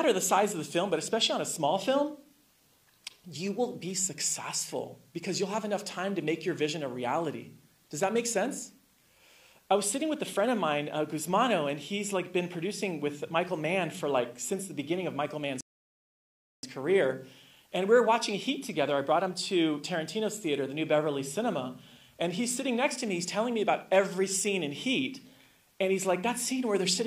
the size of the film, but especially on a small film, you will be successful because you'll have enough time to make your vision a reality. Does that make sense? I was sitting with a friend of mine, uh, Gusmano, and he's like been producing with Michael Mann for like since the beginning of Michael Mann's career. And we were watching Heat together. I brought him to Tarantino's theater, the New Beverly Cinema, and he's sitting next to me. He's telling me about every scene in Heat, and he's like, that scene where they're sitting